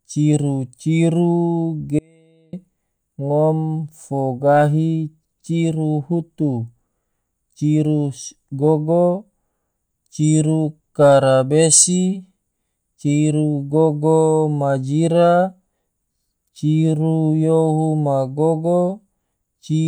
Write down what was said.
ciru-ciru ge ngom fo gahi ciru hutu, ciru gogo, ciru karabesi, ciru gogo ma jira, ciru yohu ma gogo,